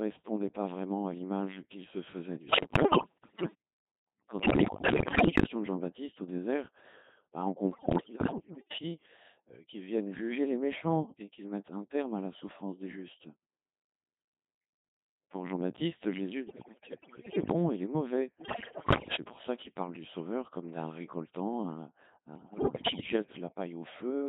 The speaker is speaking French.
correspondait pas vraiment à l'image qu'il se faisait du Sauveur. Quand on écoute la prédication de Jean-Baptiste au désert, bah, on comprend qu'il attend du Messie euh, qu'il vienne juger les méchants et qu'il mette un terme à la souffrance des justes. Pour Jean-Baptiste, Jésus devait séparer les bons et les mauvais. C'est pour ça qu'il parle du Sauveur comme d'un récoltant qui jette la paille au feu